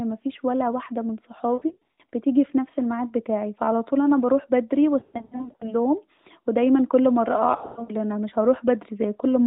مفيش ولا واحده من صحابي بتيجي في نفس المعاد بتاعي علي طول انا بروح بدري واستناهم كلهم ودايما كل مره بعد اقول انا مش هروح بدري زي كل